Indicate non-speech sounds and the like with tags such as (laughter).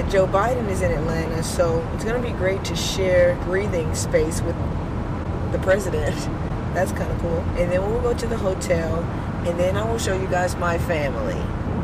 Joe Biden is in Atlanta, so it's going to be great to share breathing space with the president. (laughs) That's kind of cool. And then we'll go to the hotel, and then I will show you guys my family.